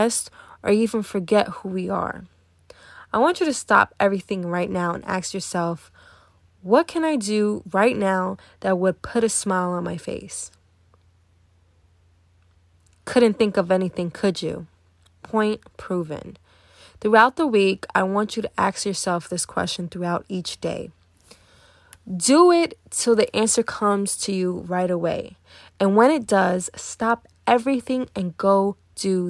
or even forget who we are. I want you to stop everything right now and ask yourself, what can I do right now that would put a smile on my face? Couldn't think of anything, could you? Point proven. Throughout the week, I want you to ask yourself this question throughout each day. Do it till the answer comes to you right away. And when it does, stop everything and go do